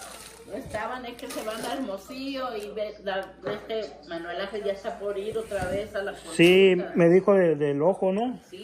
estaban es que se van a Hermosillo y ve, este Manuel Ángel ya está por ir otra vez a la consulta. Sí, me dijo del ojo, ¿no?